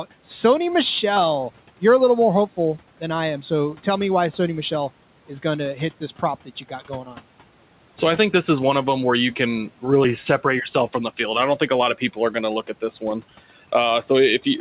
Sony Michel. You're a little more hopeful than I am. So tell me why Sony Michel is going to hit this prop that you got going on. So I think this is one of them where you can really separate yourself from the field. I don't think a lot of people are going to look at this one. Uh, so if you